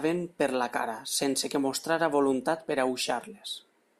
per la cara, sense que mostrara voluntat per a aüixar-les.